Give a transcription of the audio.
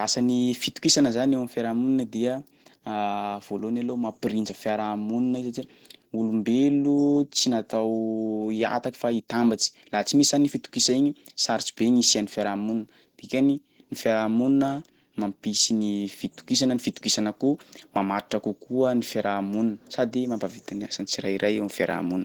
asan'ny fitokisana zany eo am'fiarahamonina dia voalohany aloha mampirindra fiarahamonina izy satria olombelo tsy natao ihataky fa itambatsy, laha tsy misy zany fitokisana igny sarotry be gny hisian'ny fiarahamonina dikany, ny fiarahamonina mampisy ny fitokisana, ny fitokisana koa mamatotra kokoa ny fiarahamonina sady mampavita ny asan'ny tsirairay eo amin'ny fiarahamonina.